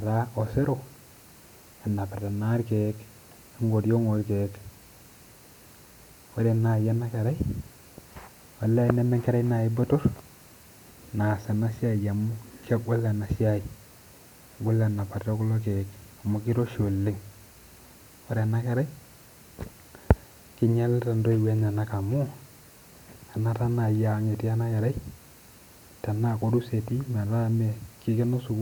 na osero enapita ake irkiek enkoriong orkiek ore nai enarea elee nemenkerai nai botor naas enasia amu kegol enapata orkiek amu kiroshi Oleng kinyalita ntoiwuo enyenak amu anata aa ang etii tenemut a kikeno